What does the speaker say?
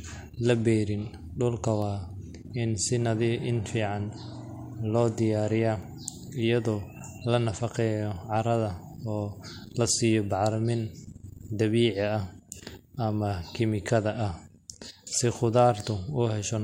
la beerin, dhulka waa in si fiican loo diyaariyaa, iyadoo la nafaqeeyo carrada oo la siiyo bacriminta dabiiciga ah ama kiimikada ah, si khudaartu u hesho